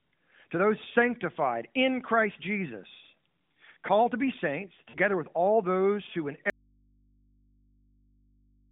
to those sanctified in Christ Jesus, called to be saints, together with all those who in